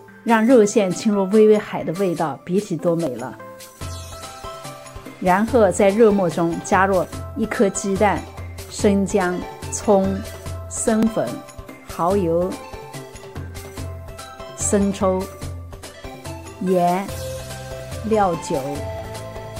让肉馅侵入微微海的味道，鼻涕都美了。然后在肉末中加入一颗鸡蛋、生姜、葱、生粉、蚝油、生抽、盐、料酒。